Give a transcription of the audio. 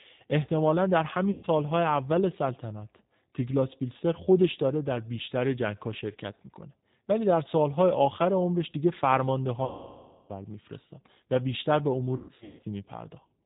احتمالا در همین سالهای اول سلطنت تیگلاس بیلسر خودش داره در بیشتر جنگها شرکت میکنه ولی در سالهای آخر عمرش دیگه فرماندهانش نبرد میفرستاد و بیشتر به امور سیاسی میپرداخت